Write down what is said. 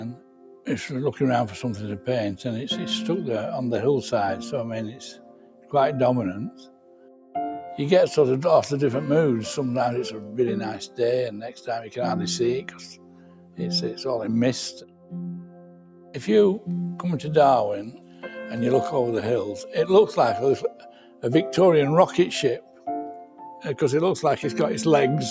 it's looking around for something to paint, and it's, it's stuck there on the hillside, so I mean, it's quite dominant you get sort of off the different moods. Sometimes it's a really nice day, and next time you can hardly see it because it's, it's all in mist. If you come to Darwen and you look over the hills, it looks like a Victorian rocket ship because uh, it looks like it's got its legs